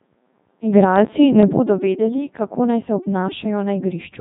Igralci ne bodo vedeli, kako se naj obnašajo na igrišču.